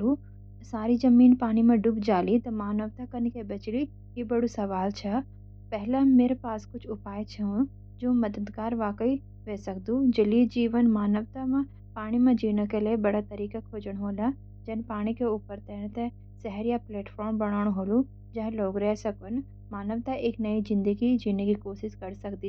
सारी जमीन पानी म डूब जाली त मानवता कन्न के बच ली यू बडू सवाल छ। पहला मेरा पास कुछ उपाय छ जु मददगार वाकई म वे सकदू। जल ही जीवन मानवता म पानी म जीन के लिए तरीका खोजन होला जन पानी का ऊपर तेरन ते शहर या प्लेटफार्म बनौन हो जख लोग रह सकूंन मानवता एक नई जिन्दगी जीन की कोशिश करी सकदी